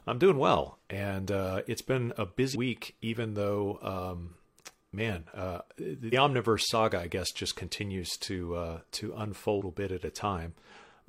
I'm doing well, and uh, it's been a busy week, even though. Um, man, uh, the, Omniverse saga, I guess, just continues to uh, to unfold little bit at a time.